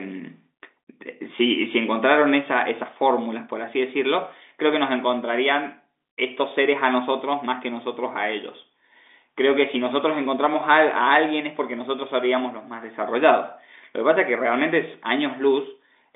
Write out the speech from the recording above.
em, si, si encontraron esa, esas fórmulas, por así decirlo, creo que nos encontrarían estos seres a nosotros más que nosotros a ellos. Creo que si nosotros encontramos a, a alguien es porque nosotros seríamos los más desarrollados. Lo que pasa es que realmente es años luz